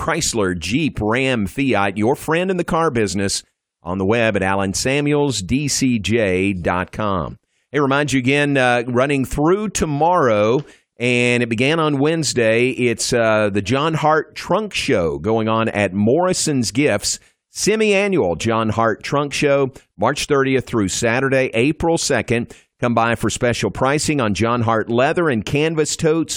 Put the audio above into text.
Chrysler, Jeep, Ram, Fiat, your friend in the car business on the web at allensamuelsdcj.com. Hey, remind you again, uh, running through tomorrow, and it began on Wednesday. It's uh, the Jon Hart Trunk Show going on at Morrison's Gifts, semi annual Jon Hart Trunk Show, March 30th through Saturday, April 2nd. Come by for special pricing on Jon Hart leather and canvas totes,